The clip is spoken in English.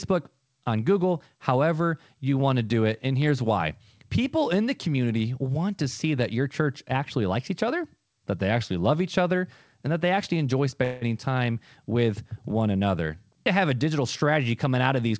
Facebook, on Google, however you want to do it. And here's why people in the community want to see that your church actually likes each other, that they actually love each other, and that they actually enjoy spending time with one another to have a digital strategy coming out of these